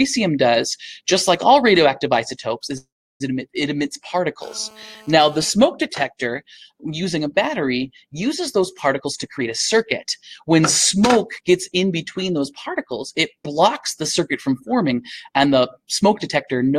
americium does, just like all radioactive isotopes, is it, emit, it emits particles. Now, the smoke detector, using a battery, uses those particles to create a circuit. When smoke gets in between those particles, it blocks the circuit from forming, and the smoke detector